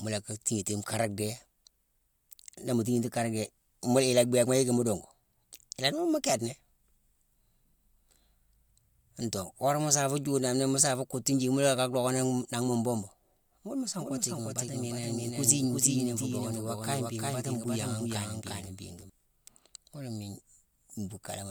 mu lacka thignétime kara dhéé, ni mu tignéti kara dhéé, mu yéé i la bhégh mo yicki mu dungu? Ila dimo mu kédeni. Antong worama mu sa fu juudename ni, mu sa fu kottume jeye mu locka dhockani-m-nangh mu mbuumbu, ghuna mu sa kottu yicki bata miina né nkusu gnotu yéye né fuu dhockani, iwo kaye mbiighi. Bata mbuu yanghangh nkayeni mbiigima. Ghuna miine mbuu kala ma